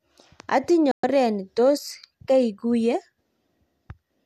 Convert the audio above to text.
atinye oret ni tos keguiyegei